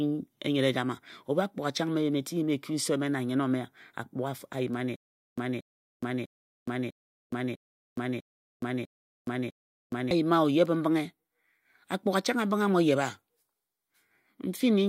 enyere e jama a?ebhu akpugha chang m eye mme tik n yim eku nnyen ome na nse ome a?akpugha yima o yebhe mbinghe. akpugha chang wa mbinghe a bho yebhe wa. mfin nnyi